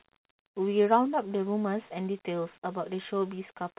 we round up the rumours and details about the showbiz couple